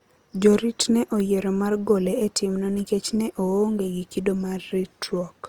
Jorit ne oyiero mar gole e timno nikech ne oonge gi kido mar ritruok.